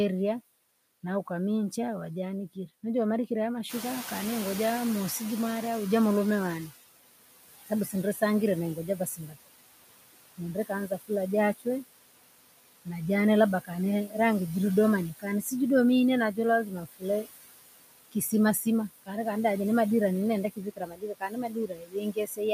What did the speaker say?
kirya, na ukamincha wajanikire nujoumarikire amashuka kani ngoo jaa- musi jimware uje mulume wane. Sabu sindro sangire nengoo javasinga tuku, nundre kaanza fura jachwe, najana labda kane rangi jilidomana kani sijidomine najo lazima afure, kisimasima kali kanda jii nimadira ninenda kivikira madira kani madira ijingi iseya yarangi